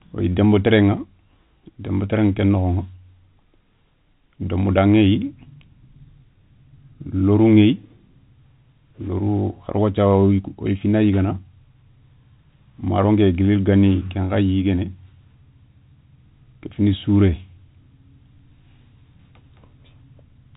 yo denba téréηa denba téréηa ké nokhoηa domoda ηéyi, lorou ηéyi, lorou hara wathia woyi fina yigana, maro nké guéli guéli gani ken khayi yiguéné, kéfini souré.